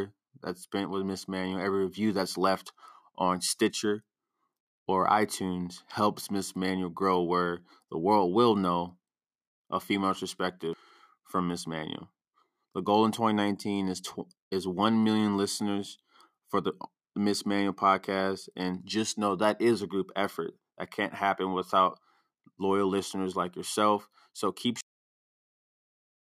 that's spent with Miss Manual, every review that's left on Stitcher or iTunes helps Miss Manual grow where the world will know a female's perspective from Miss Manual. The goal in 2019 is tw- is 1 million listeners for the Miss Manual podcast and just know that is a group effort that can't happen without loyal listeners like yourself. So keep with